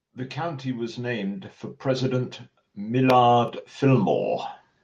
The county was named for President Millard Fillmore.